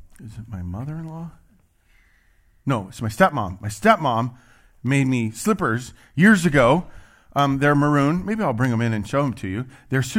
is it my mother-in-law? No, it's my stepmom. My stepmom made me slippers years ago. Um, they're maroon. Maybe I'll bring them in and show them to you. They're